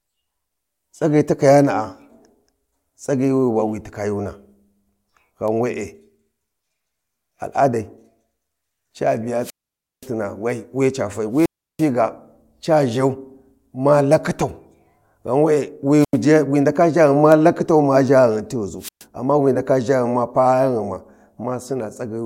Isaghi ti kayana’a hyi wi wa wi tikkayuna ghan we’e al’adai ca biya p’iyatina we wi yi ca fai wuyi ga zhau ma lakkhitau wi ndaka zha ghun ma lakkhitau ma zha ghangi tighi zu amma wi ndaka zha ghun ma zu amma wi ndaka zha ghun ma pa ghan ghima ma sinna tsagi wi